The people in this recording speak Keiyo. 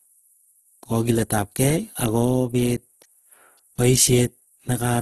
kakiletap kei akoopit poisyet ne